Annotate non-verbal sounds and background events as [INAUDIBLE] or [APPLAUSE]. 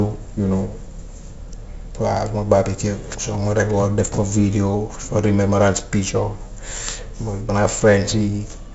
you know, waaw ma birthday [UNINTELLIGIBLE] su ma decor def ko vidéo [UNINTELLIGIBLE] pictures. Man [UNINTELLIGIBLE] friends yi,